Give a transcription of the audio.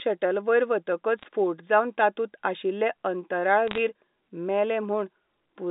shuttle वयर वतकच स्फोट जावन तातूंत आशिल्ले अंतराळवीर मेले म्हूण